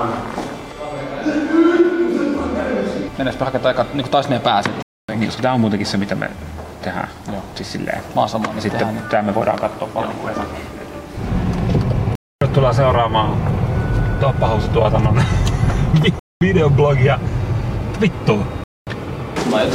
Mennäs hakemaan aika niinku taas meidän pääsetti muutenkin, koska tää on muutenkin se mitä me tehdään. Joo. Siis silleen. Mä oon samaa. Ja niin sitten niin. Tää me voidaan katsoa paljon. Joo. Niinku Tervetuloa seuraamaan Toppahousutuotannon videoblogia. Vittu! Mä jo